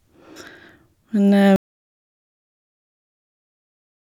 Men